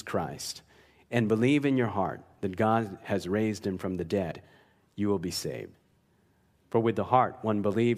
Christ and believe in your heart that God has raised him from the dead, you will be saved. For with the heart one believes